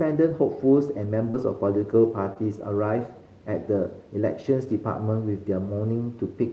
independent hopefuls and members of political parties arrived at the Elections Department with their morning to pick